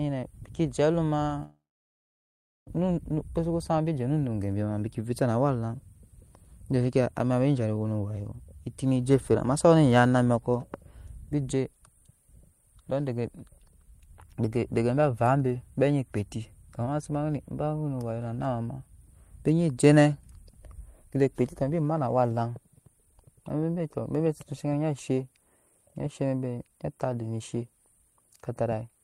ntinɛ bike je a um maa num okpei zuku sat ma bike jeno onum gebi ma neke vica na awa laŋ tunde ayaa ma nyi zhat we ne owe etine je ferem amma sa we nyani na amɛkɔ bi je dan dege dege ebi avai be binyi kpaa eti be we no owayo no onnamama bi nyi je nɛ bike je kpaa eti bi mana awa laŋ ama bebetɔ tude nyɛ she nyɛ she nide tata edet ne she katarai